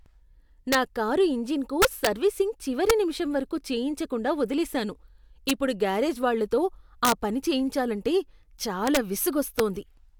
నా కారు ఇంజిన్కు సర్వీసింగ్ చివరి నిమిషం వరకు చేయించకుండా వదిలేసాను, ఇప్పుడు గ్యారేజ్ వాళ్లతో ఆ పని చేయించాలంటే చాలా విసుగొస్తోంది.